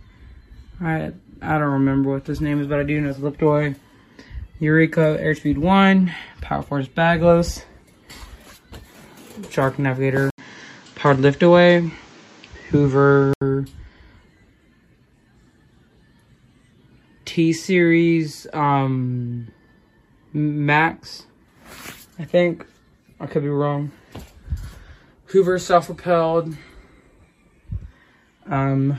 I, I don't remember what this name is, but I do know it's Lift Away, Eureka Airspeed 1, Power Force Bagless, Shark Navigator, Powered Lift Away, Hoover T-Series, um, max. I think. I could be wrong. Hoover self-propelled. Um,